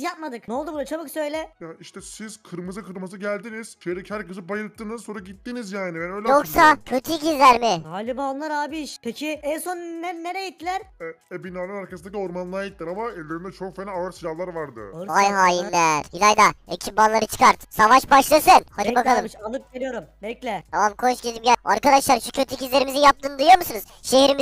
yapmadık. Ne oldu burada çabuk söyle. Ya işte siz kırmızı kırmızı geldiniz. Şehirdeki herkesi bayılttınız sonra gittiniz yani. Ben öyle Yoksa kötü gizler mi? Galiba onlar abi iş. Peki en son ne, nereye gittiler? E, e, binanın arkasındaki ormanlığa gittiler ama ellerinde çok fena ağır silahlar vardı. Ağır Vay silahlar. hainler. İlayda ekipmanları çıkart. Savaş başlasın. Hadi Bekle bakalım. Abi, alıp geliyorum. Bekle. Tamam koş gidip gel. Arkadaşlar şu kötü gizlerimizi yaptığımız Bakın duyuyor musunuz? Şehrimize